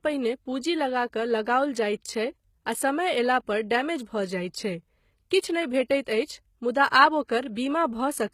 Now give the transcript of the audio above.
पहिने पूञ्जी लगा कऽ लगाओल जाइत छै आ समय अयला पर डैमेज भऽ जाइत छै, किछु नहि भेटैत अछि मुदा आब ओकर बीमा भऽ